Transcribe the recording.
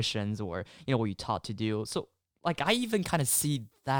traditions or, you know, what you're taught to do. So like I even kind of see